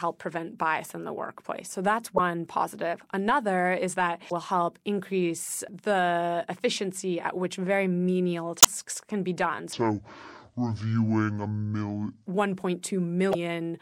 help prevent bias in the workplace. So that's one positive. Another is that will help increase the efficiency at which very menial tasks can be done. So reviewing a mil- 1.2 million